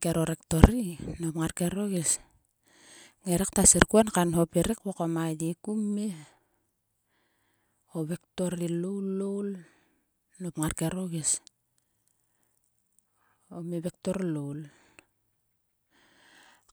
kero rektor ri nop ngar kero giis. Ngire kta sir kuon ka nho peiruk vokom a ye kum mie he o vektor ri loul loul nop ngar kero giis. O mi vertor loul.